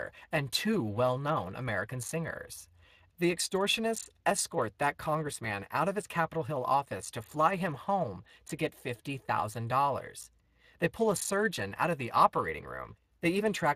and two well known American singers. The extortionists escort that congressman out of his Capitol Hill office to fly him home to get $50,000. They pull a surgeon out of the operating room. They even track